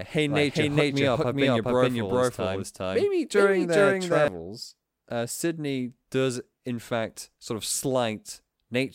like, hey nature, hook me up, I've been your bro for all this time. Maybe during their travels, uh, Sydney does in fact, sort of slight nature